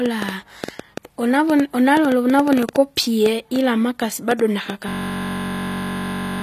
unavone unalola unavone ukupie ila amakasi bado nakakahamiri.